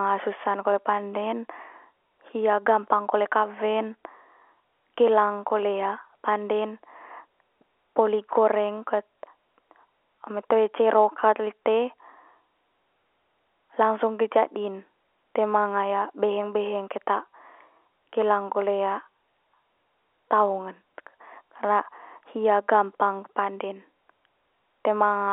susa kole pande'n, hia gampang kole kawe'n gelang kole pande'n. Poli goreng ket eme toe cero kau lite, langsung ge jadi'n toe manga beheng beheng keta, gelang kole taung ngen, karna hia gampang pande'n, toe manga.